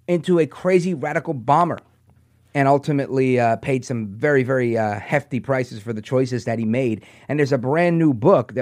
into a crazy radical bomber and ultimately uh, paid some very, very uh, hefty prices for the choices that he made. And there's a brand new book